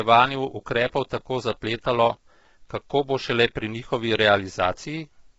usklajevanju ukrepov tako zapletalo, kako bo šele pri njihovi realizaciji?